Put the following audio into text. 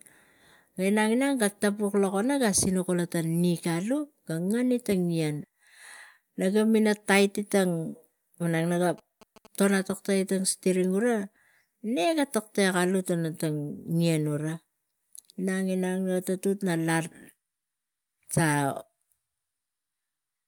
ga inang lava ga tapuk lo kono ga sinuk kula ta nik alu ga ngani tang ngien ga nuna doti tang stiring uva nega taktek alu tana tang ngien uva inang naga tatut naga sa